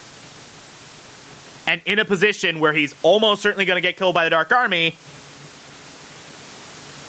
and in a position where he's almost certainly going to get killed by the Dark Army.